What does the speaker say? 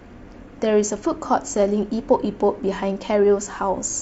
there is a food court selling Epok Epok behind Karyl's house